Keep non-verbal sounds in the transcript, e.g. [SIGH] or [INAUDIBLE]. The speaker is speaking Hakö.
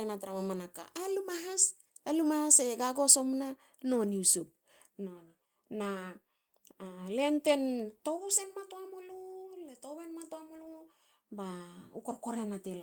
tra mamanaka. a luma has a luma has e [HESITATION] gagoso mna noni u sop, noni. Na le yantuein ttobu senma tualmulu. le ttobu en ma tuamulu ba u korkorena te